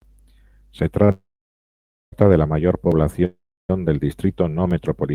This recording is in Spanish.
Se trata de la mayor población del distrito no metropolitano